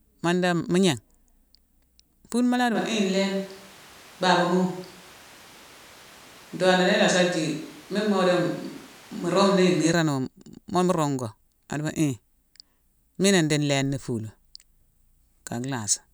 moodane mu gnéghe. Fulma la dimo hii nléin ni, baba mumu. Ndodena dan ilassa jii mi modeune-m-m, mu ruumume ni yéé nhiironow-m-mola mu ruume go, adimo hii mhiina ndi nléin ni fulma, ka lhassi.